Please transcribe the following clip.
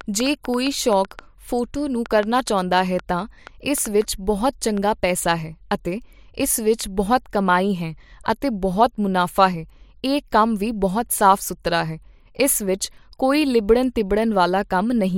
ਜੇ ਕੋਈ ਸ਼ੌਕ ਫੋਟੋ ਨੂੰ ਕਰਨਾ ਚਾਹੁੰਦਾ ਹੈ ਤਾਂ, ਇਸ ਵਿੱਚ ਬਹੁਤ ਚੰਗਾ ਪੈਸਾ ਹੈ ਅਤੇ ਇਸ ਵਿੱਚ ਬਹੁਤ ਕਮਾਈ ਹੈ ਅਤੇ ਬਹੁਤ ਮੁਨਾਫਾ ਹੈ I ਇਹ ਕੰਮ ਵੀ ਬਹੁਤ ਸਾਫ਼ ਸੁਥਰਾ ਹੈ, ਇਸ ਵਿੱਚ ਕੋਈ ਲਿੱਬੜਨ ਤਿਬੜਨ ਵਾਲ਼ਾ ਕੰਮ ਨਹੀਂ